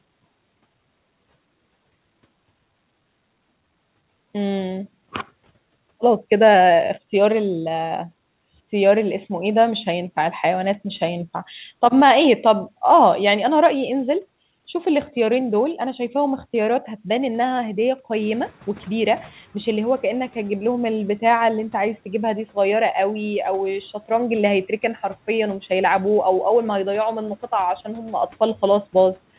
امم خلاص كده اختيار اختيار اللي اسمه ايه ده مش هينفع الحيوانات مش هينفع طب ما ايه طب اه يعني انا رأيي انزل شوف الاختيارين دول انا شايفاهم اختيارات هتبان انها هدية قيمة وكبيرة مش اللي هو كأنك هتجيب لهم البتاعة اللي انت عايز تجيبها دي صغيرة قوي او الشطرنج اللي هيتركن حرفيا ومش هيلعبوه او اول ما هيضيعوا منه قطعة عشان هم اطفال خلاص باظ